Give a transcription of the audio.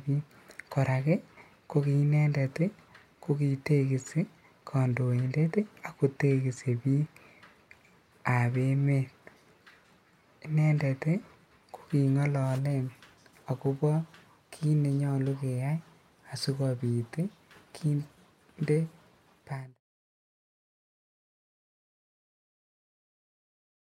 bik, korak inendet kokitekisi kondoindet ak kotekisi bikab emet inendet ii kokingololen akobo kit nenyolu keyai asikobit kinde bandab tai kit agetugul, kotoreti